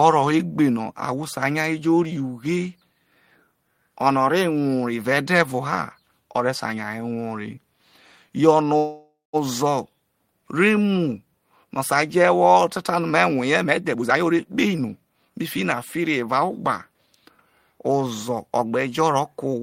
roho egbe no̠ ahwo sainyai ro ri ughe o̠no̠ o̠ re rue eri evao edevo ha o̠ re̠ sai nyai rue erai yo̠ o̠no̠ ozo̠ re mu no̠ o̠ sai jo̠ e̠wo̠ tane̠ me̠ rue erie me̠ dhe̠ kpozi hayo̠ mekpe ino fikino̠ a fi rai ho̠ eva o ogba ozo̠ o̠ gbejo ro̠ke̠ ohwo